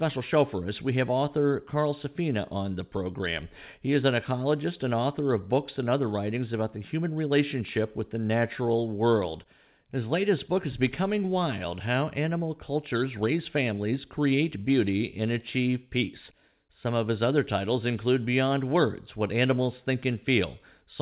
special show for us. We have author Carl Safina on the program. He is an ecologist and author of books and other writings about the human relationship with the natural world. His latest book is Becoming Wild How Animal Cultures Raise Families, Create Beauty, and Achieve Peace. Some of his other titles include Beyond Words, What Animals Think and Feel, Song